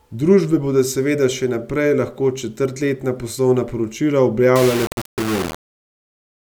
Družbe bodo seveda še naprej lahko četrtletna poslovna poročila objavljale prostovoljno.